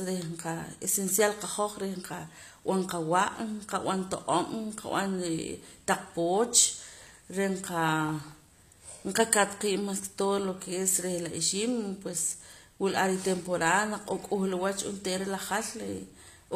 reh qa esencial qahoj reh qab'an qawa' nqab'an to'om qab'an taq pooch ren qaa nqakat qiib' mas ke todo lo ke es reh la ixiim pues wila ar ritemporada naq n'oo k'uhla wach onteera la jal re'